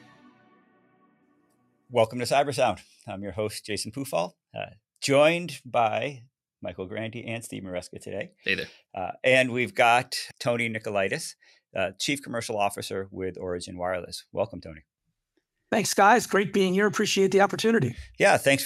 Welcome to Cybersound. I'm your host, Jason Pufahl, uh, joined by Michael Grande and Steve Maresca today. Hey there. Uh, and we've got Tony Nicolaidis, uh, Chief Commercial Officer with Origin Wireless. Welcome, Tony. Thanks, guys. Great being here. Appreciate the opportunity. Yeah, thanks